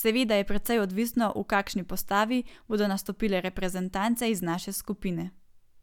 Seveda je precej odvisno v kakšni postavi bodo nastopile reprezentance iz naše skupine.